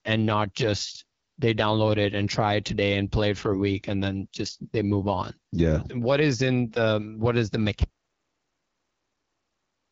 and not just they download it and try it today and play it for a week and then just they move on. Yeah. What is in the what is the mechanic?